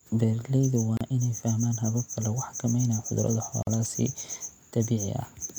Beeralaydu waa inay fahmaan hababka lagu xakameynayo cudurrada xoolaha si dabiici ah.